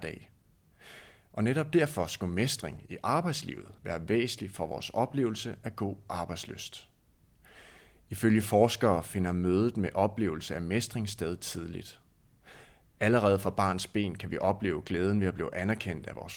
hverdag. Og netop derfor skulle mestring i arbejdslivet være væsentlig for vores oplevelse af god arbejdsløst. Ifølge forskere finder mødet med oplevelse af mestring sted tidligt. Allerede fra barns ben kan vi opleve glæden ved at blive anerkendt af vores